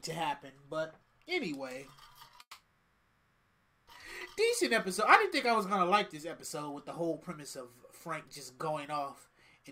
to happen. But anyway, decent episode. I didn't think I was gonna like this episode with the whole premise of Frank just going off